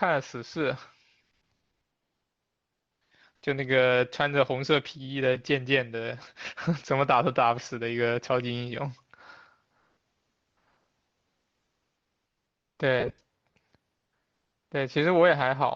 看了《死侍》，就那个穿着红色皮衣的贱贱的，怎么打都打不死的一个超级英雄。对对，其实我也还好